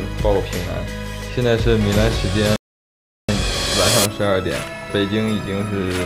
报平安。现在是米兰时间晚上十二点，北京已经是